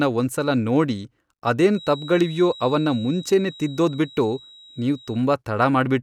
ಒಂದ್ಸಲ ನೋಡಿ ಅದೇನ್ ತಪ್ಪ್ಗಳಿವ್ಯೋ ಅವನ್ನ ಮುಂಚೆನೇ ತಿದ್ದೋದ್ಬಿಟ್ಟು ನೀವ್ ತುಂಬಾ ತಡ ಮಾಡ್ಬಿಟ್ರಿ,